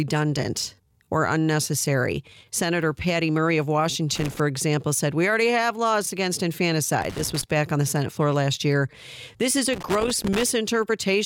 redundant or unnecessary. Senator Patty Murray of Washington, for example, said, We already have laws against infanticide. This was back on the Senate floor last year. This is a gross misinterpretation